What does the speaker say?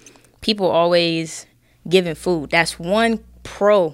People always giving food. That's one pro